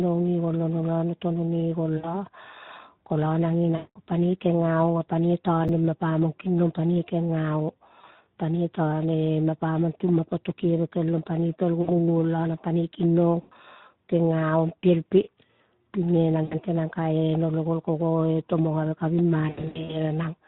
kinong ge gol ono. Lo ne teno ne gol, kolo nange kong panoi genga ong. Panoi tone ma pa mong tung ma poto kieve kel long panoi pel gonu nuong lo nang panoi king nong kengiaong piel pe ping eh nanang tenang ka-e no le gol ko go-e tomomg ave kabing mana me el nang